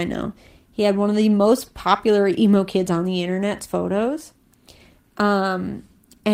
know. He had one of the most popular emo kids on the internet's photos. Um, and